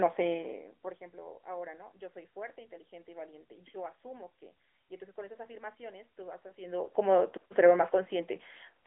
no sé, por ejemplo, ahora, ¿no? Yo soy fuerte, inteligente y valiente, y yo asumo que. Y entonces con esas afirmaciones tú vas haciendo como tu cerebro más consciente.